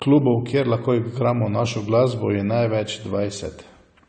Klubov, kjer lahko igramo našo glasbo je največ dvajset.